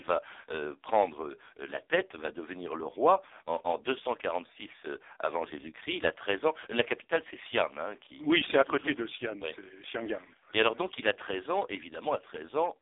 va prendre la tête va devenir le roi en, 246 euh, avant Jésus-Christ. Il a 13 ans. La capitale, c'est Xi'an. Hein, qui oui, c'est à côté de Xi'an, c'est Et alors donc, il a 13 ans. Évidemment, à 13 ans,